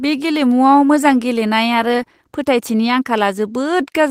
बे गेलेमुआव मोजां गेलेनाय आरो फोथायथिनि आंखालआ जोबोद